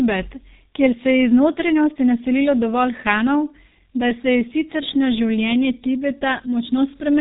Tibet, kjer se je iz notranjosti naselilo dovolj Hanov, da se je siceršnjo življenje Tibeta močno